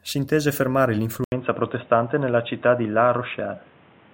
si intese fermare l'influenza protestante nella città di La Rochelle.